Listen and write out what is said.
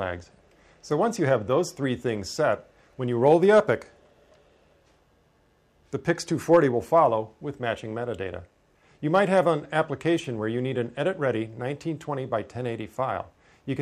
flags. So once you have those three things set, when you roll the epic, the PIX240 will follow with matching metadata. You might have an application where you need an edit-ready 1920 by 1080 file. You can